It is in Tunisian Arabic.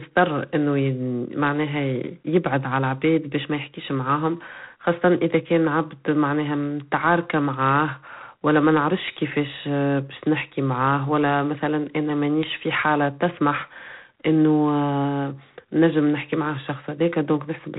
يضطر انو معناها يبعد عل عباد بش مايحكيش معاهم خاصة اذا كان عبد معناها متعاركة معاه ولا منعرفش كيفاش باش نحكي معاه ولا مثلا انا منيش في حالة تسمح انو نجم نحكي معاه الشخص اذاك donc نحسب